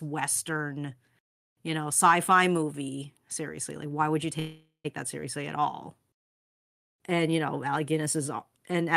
western you know sci-fi movie seriously like why would you take that seriously at all and you know Alec Guinness is and at